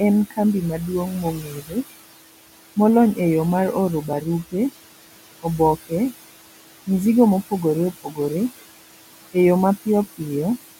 en kambi maduong' mong'ere, molony e yo mar ioro barupe, oboke, mizigo mopogore opogore e yo mapiyopiyo